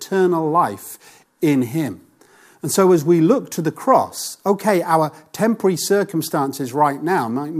eternal life in him. And so, as we look to the cross, okay, our temporary circumstances right now might